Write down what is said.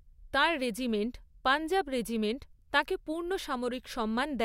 তাঁর regiment, Punjab regiment তাঁকে পূর্ণ সামরিক সম্মান